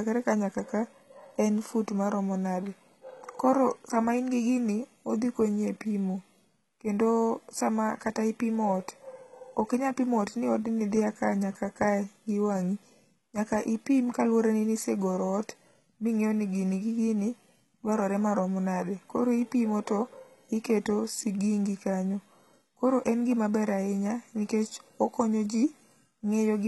chakre ka nyaka ka en fut maromo nade. Koro sama in gi gini, odhi konyi e pimo kendo sama kata ipimo ot, ok inyal pimo ni odni dhi a ka nyaka ka gi wang'i, nyaka ipim kaluwore ni nisegoro ot ming'eyo ni gini gi gini dwarore maromo nade. Koro ipimo to iketo sigingi kanyo. Koro en gima ber ahinya nikech okonyo ji ng'eyo